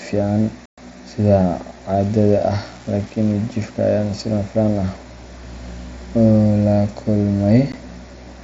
fiican, sida caadada ah, laakiin jidka ayaan si lama filaan ah ula kulmay